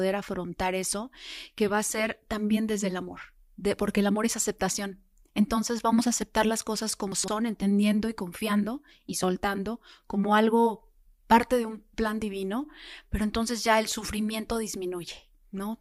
poder afrontar eso que va a ser también desde el amor, porque el amor es aceptación. Entonces vamos a aceptar las cosas como son, entendiendo y confiando y soltando como algo parte de un plan divino, pero entonces ya el sufrimiento disminuye, ¿no?